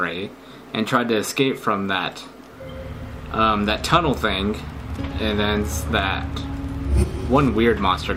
and tried to escape from that, um, that tunnel thing, and then that one weird monster